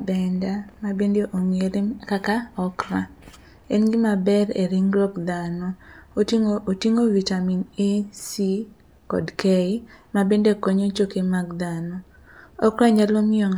mabenda ma bende ong'ere kaka okra, en gimaber e ringruok dhano, oting'o vitamin A, C kod K mabende konyo choke mag dhano. Okra nyalo miyo